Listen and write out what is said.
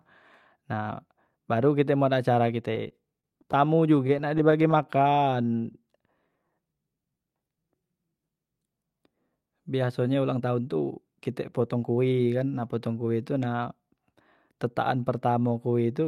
nah baru kite buat acara kite tamu juge nak di bagi makan biasonye ulang tahon tu kite potong kue kan nah potong kue tu tetakan pertamo kue tu